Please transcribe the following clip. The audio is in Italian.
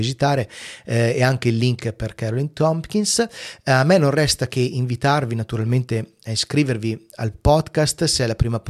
visitare eh, e anche il link per Carolyn Tompkins. Eh, a me non resta che invitarvi naturalmente a iscrivervi al podcast se è la prima